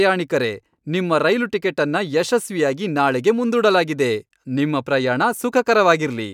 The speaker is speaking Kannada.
ಪ್ರಯಾಣಿಕರೇ, ನಿಮ್ಮ ರೈಲು ಟಿಕೆಟನ್ನ ಯಶಸ್ವಿಯಾಗಿ ನಾಳೆಗೆ ಮುಂದೂಡಲಾಗಿದೆ. ನಿಮ್ಮ ಪ್ರಯಾಣ ಸುಖಕರವಾಗಿರ್ಲಿ!